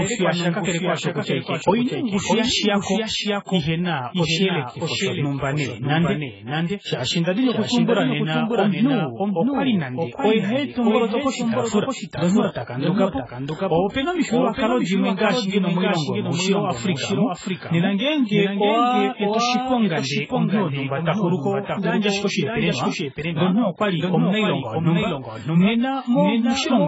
iyelekwa nongushu yasha kakale kaasho okuta ashike oina ongushu yashiyako ihena oshiyelekifo shonumba nande nande shaashi ndadini okutumbula nena omunhu okwali nande oye haeta omboloto poshitaafula ndee omunhu oo takandukapo opena omifyuululwakalo dimwe ngaashi ngeno moilongo yomo ushilo wa africa aamo nena ngeenge owaa eta oshiponga ndee omunhu wonhumba taxuluko, ondayandja ashike oshihopaenenwa ndee omunhu oo okwali omunailonga wonhumba nena moshilongo